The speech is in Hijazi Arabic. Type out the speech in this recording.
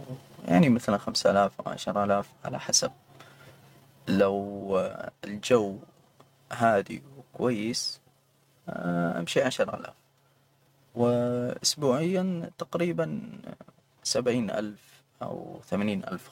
يعني مثلا خمسة آلاف، عشر آلاف على حسب. لو الجو هادي وكويس، أمشي عشر آلاف، وأسبوعيا تقريبا سبعين ألف أو ثمانين ألف